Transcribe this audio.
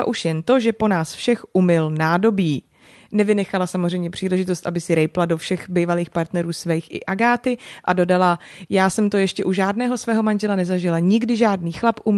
už jen to, že po nás všech umyl nádobí. Nevynechala samozřejmě příležitost, aby si rejpla do všech bývalých partnerů svých i Agáty a dodala, já jsem to ještě u žádného svého manžela nezažila. Nikdy žádný chlap u